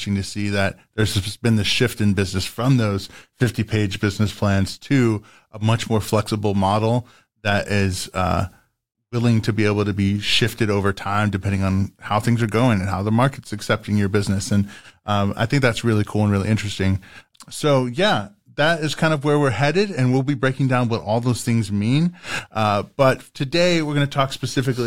to see that there's been this shift in business from those 50 page business plans to a much more flexible model that is uh, willing to be able to be shifted over time depending on how things are going and how the market's accepting your business. And um, I think that's really cool and really interesting. So yeah, that is kind of where we're headed, and we'll be breaking down what all those things mean. Uh, but today, we're going to talk specifically